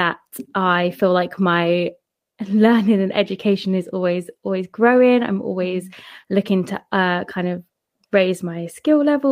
that I feel like my learning and education is always always growing i'm always mm. looking to uh, kind of raise my skill level